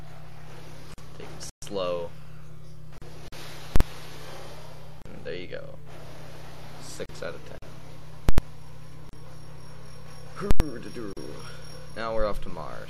take it slow. And there you go. Six out of ten. Now we're off to Mars.